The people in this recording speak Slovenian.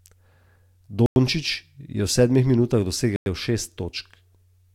Dončić je v sedmih minutah dosegel šest točk.